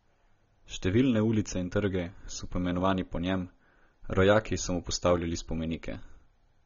Številne ulice in trgi so poimenovani po njem, rojaki so mu postavljali spomenike.